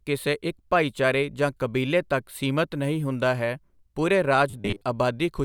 ਕਿਸੇ ਇੱਕ ਭਾਈਚਾਰੇ ਜਾਂ ਕਬੀਲੇ ਤੱਕ ਸੀਮਤ ਨਹੀਂ ਹੁੰਦਾ ਹੈ ਪੂਰੇ ਰਾਜ ਦੀ ਆਬਾਦੀ